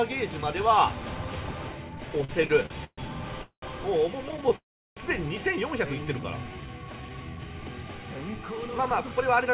ゲージまでは押せるもうもうもうすでに2400いってるからまあまあこれはあれだ